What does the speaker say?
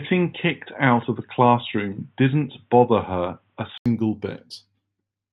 Getting kicked out of the classroom didn't bother her a single bit.